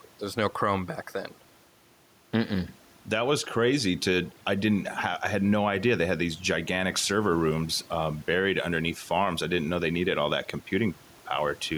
there's no Chrome back then. Mm-mm that was crazy to i didn't ha- i had no idea they had these gigantic server rooms um, buried underneath farms i didn't know they needed all that computing power to